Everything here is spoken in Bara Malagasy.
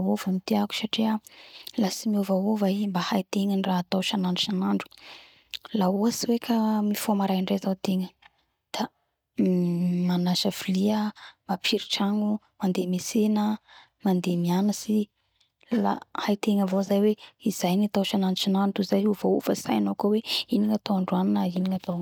miovaova tiako satria tiako satria la tsy miovaova i mba haitegna raha atao sanandrosanadro. La ohatsy hoe ka mifoa maraindray zao tegna da manasa vilia mapiritragno mandeha metsena mandeha mianatsy. La haitegna avao zay hoe izay gntao sanandrosanandro toy izay hiovahiova tsy hainao koa hoe ino koa ny atao androany na ino koa koa gnatao